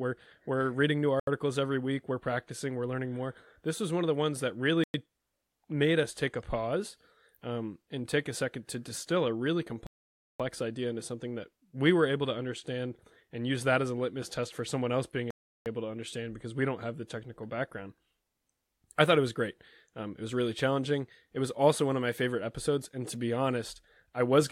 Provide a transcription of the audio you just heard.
We're we're reading new articles every week, we're practicing, we're learning more. This was one of the ones that really made us take a pause um, and take a second to distill a really complex idea into something that we were able to understand and use that as a litmus test for someone else being able to understand because we don't have the technical background. I thought it was great. Um, it was really challenging. It was also one of my favorite episodes. And to be honest, I was